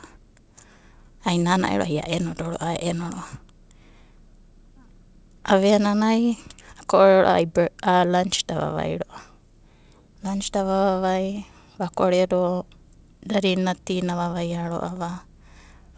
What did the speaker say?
Nana ero ai a'eno ro'ava. Aveai ako'ore ro'ava a'anai lanch da avavai ro'ava. Lanch da vavavai vakoredo dadina ena ti na avavaia ro'ava